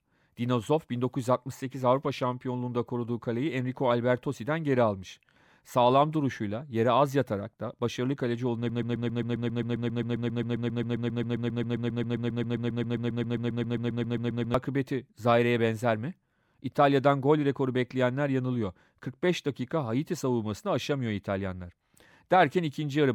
Dinozov 1968 Avrupa Şampiyonluğunda koruduğu kaleyi Enrico Albertosi'den geri almış. Sağlam duruşuyla yere az yatarak da başarılı kaleci olunabileceğini akıbeti Zaire'ye benzer mi? İtalya'dan gol rekoru bekleyenler yanılıyor. 45 dakika Haiti savunmasını aşamıyor İtalyanlar. Derken ikinci yarı